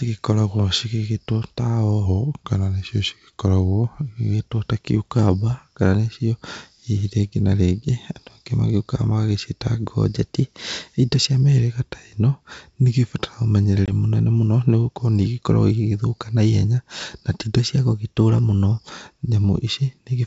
cĩgĩkoragwo cigĩgĩtwo ta hoho kana nicio cigĩkoragwo cigĩtwo ta cucumber kana nicio hihi rĩngĩ na rĩngĩ andũ angĩ magĩũkaga magaciĩta ngonjeti, ĩndo cia mĩhĩrĩga ta ĩno nĩ ĩgĩbataraga ũmenyererĩ mũnene mũno nĩgũkorwo nĩ ĩkoragwo ĩgĩgĩthũka na ihenya na ti ĩndo cia gũgĩtũra mũno. Nyamũ ici nĩ